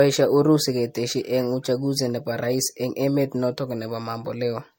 Kakoesha urusi keteshi eng uchunguzi nepo rais eng emet notok mambo leo